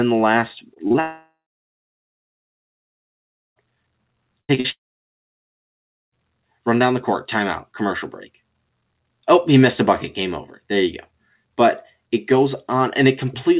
then the last last Take a run down the court, timeout, commercial break. Oh, he missed a bucket, game over. There you go. But it goes on and it completely